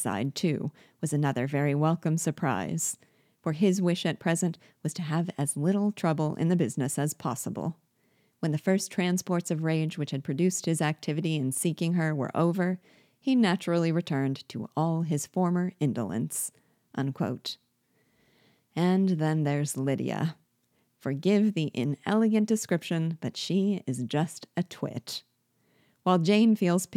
side, too, was another very welcome surprise, for his wish at present was to have as little trouble in the business as possible. When the first transports of rage which had produced his activity in seeking her were over, he naturally returned to all his former indolence. Unquote. And then there's Lydia. Forgive the inelegant description, but she is just a twit. While Jane feels